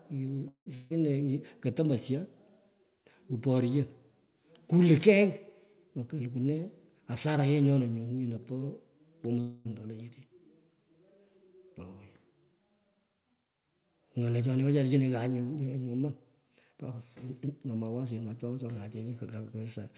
kaluu kei. nyo kalukwo nee, hasara yee nyo nyino po kumun tulee nyete owoy. Ng'alechona wechara nyu chino ghaach nyoman